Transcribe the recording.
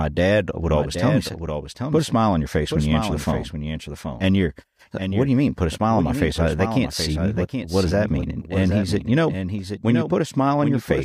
And my dad would always tell me, he said, "Put a smile on your face when you answer the phone." And you're like, what do you mean? Put a smile on my face. I, they can't see me. What, what does that mean? And, and he said, you know, when you put a